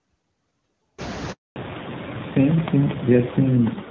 sim, sim, e assim,